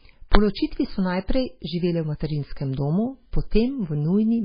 Po ločitvi so najprej živele v materinskem domu, potem v nujni